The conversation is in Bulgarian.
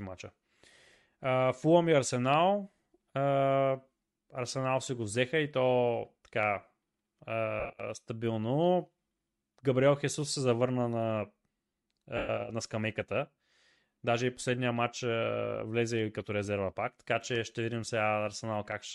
мача. Uh, е, Фулъм и Арсенал. Арсенал се го взеха и то така стабилно. Габриел Хесус се завърна на, на скамейката. Даже и последния матч влезе и като резерва пак, така че ще видим сега Арсенал как